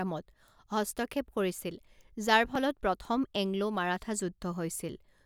সংগ্ৰামত হস্তক্ষেপ কৰিছিল যাৰ ফলত প্ৰথম এংলো মাৰাঠা যুদ্ধ হৈছিল